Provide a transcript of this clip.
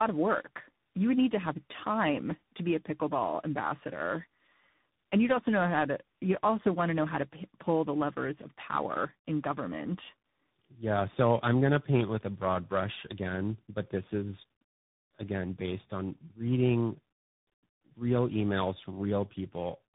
of work. You would need to have time to be a pickleball ambassador. And you'd also know how to you'd also want to know how to p- pull the levers of power in government. Yeah, so I'm going to paint with a broad brush again, but this is again based on reading real emails from real people